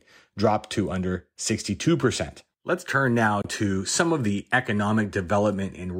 dropped to under 62%. Let's turn now to some of the economic development and